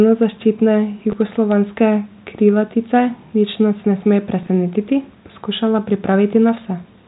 civilnozaščitne jugoslovanske krilatice Nič nas ne sme presenetiti poskušala pripraviti na vse.